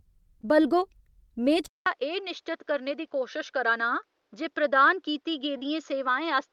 बलगो, में छड़ा एह् निश्चत करने दी कोशश करा ना आं जे प्रदान कीती गेदियें सेवाएं आस्तै मिगी